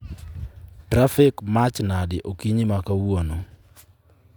Trafik maach nade okinyi ma kawuono